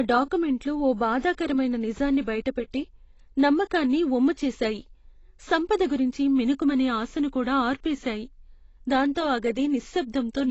డాక్యుమెంట్లు ఓ బాధాకరమైన నిజాన్ని బయటపెట్టి, నమ్మకాన్ని వమ్ముచేసాయి. సంపద గురించి మిణుకుమనే ఆశను కూడా అర్పేశాయి. దాంతో ఆ గది నిశ్శబ్దంతో